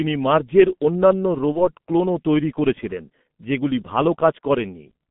তিনি মার্জের অন্যান্য রোবট ক্লোনও তৈরি করেছিলেন, যেগুলি ভাল কাজ করেনি।